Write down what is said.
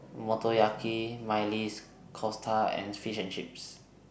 Motoyaki Maili Kofta and Fish and Chips